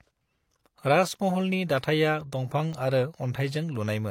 राजमहलनि दाथाइआ दंफां आरो अनथायजों लुनायमोन।